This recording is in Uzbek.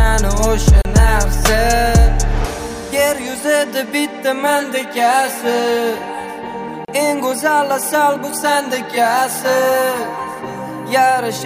endi bitta kasi eng go'zal asal bu sandakasi yarashadi